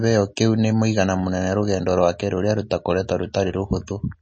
kĩveo kĩu nĩ mũigana mũnene rũgendo rwake rũrĩa rũtakoretwo rrutarĩ rũhũthũ.